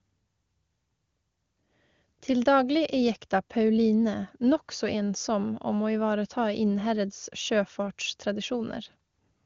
Til daglig er jekta "Pauline" nokså ensom om å ivareta Innherreds sjøfartstradisjoner.